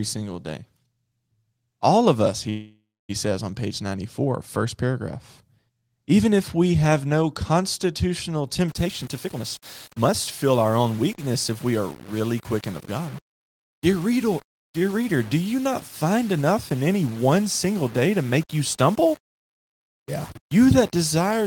single day. All of us, he says on page 94, first paragraph even if we have no constitutional temptation to fickleness, must feel our own weakness if we are really quickened of God. Dear reader, dear reader, do you not find enough in any one single day to make you stumble? Yeah. You that desire to